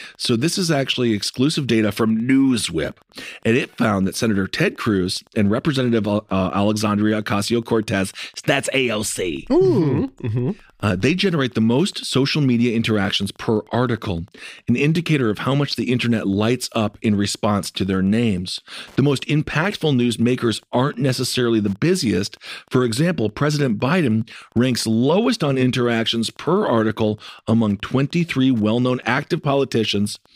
So, this is actually exclusive data from Newswhip, and it found that Senator Ted Cruz and Representative uh, Alexandria Ocasio Cortez, that's AOC, mm-hmm. mm-hmm. Uh, they generate the most social media interactions per article, an indicator of how much the internet lights up in response to their names. The most impactful news makers aren't necessarily the busiest. For example, President Biden ranks lowest on interactions per article among 23 well known active politicians.